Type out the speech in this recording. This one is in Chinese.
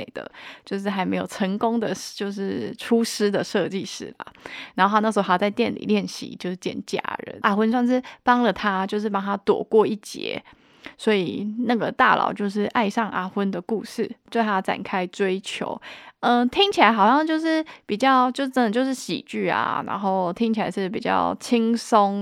的，就是还没有成功的就是出师的设计师吧。然后她那时候还在店里练习就是剪假人。阿昏算是帮了。他就是帮他躲过一劫，所以那个大佬就是爱上阿昏的故事，对他展开追求。嗯，听起来好像就是比较就真的就是喜剧啊，然后听起来是比较轻松，